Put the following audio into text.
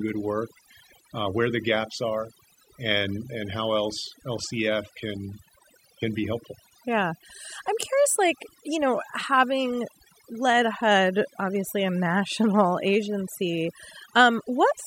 good work, uh, where the gaps are, and and how else LCF can can be helpful. Yeah, I'm curious, like you know, having led HUD, obviously a national agency, um, what